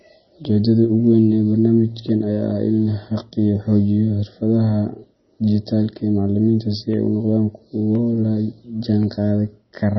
Ujeeddada ugu weyn ee barnaamijkan ayaa ah in la xoojiyo xirfadaha dijitaalka ah ee macallimiinta si ay u noqdaan kuwo la jaanqaadi kara